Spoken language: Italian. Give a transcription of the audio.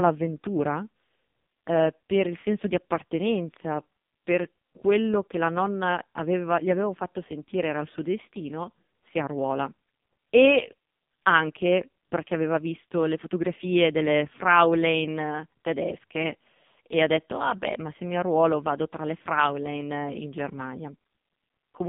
all'avventura, eh, per il senso di appartenenza, per quello che la nonna aveva, gli aveva fatto sentire era il suo destino, si arruola. E anche perché aveva visto le fotografie delle Fraulein eh, tedesche e ha detto, ah beh, ma se mi arruolo vado tra le Fraulein eh, in Germania. Comunque